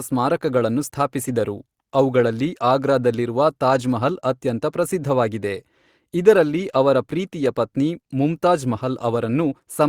ಸ್ಮಾರಕಗಳನ್ನು ಸ್ಥಾಪಿಸಿದರು, ಅವುಗಳಲ್ಲಿ ಆಗ್ರಾದಲ್ಲಿರುವ ತಾಜ್ ಮಹಲ್ ಅತ್ಯಂತ ಪ್ರಸಿದ್ಧವಾಗಿದೆ, ಇದರಲ್ಲಿ ಅವರ ಪ್ರೀತಿಯ ಪತ್ನಿ ಮುಮ್ತಾಜ್ ಮಹಲ್ ಅವರನ್ನು